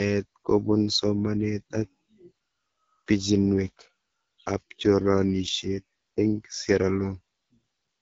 naet kopun somanet ak pichiinwek abchoranishet eng' sierra leon